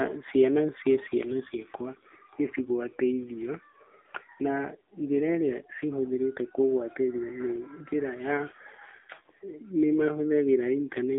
ciana cia ciana ciakwa nĩ cigwatĩirio, na njĩra ĩrĩa cihũthĩrĩte kũgwatĩrio nĩ njĩra ya nĩ mahũthagĩra intaneti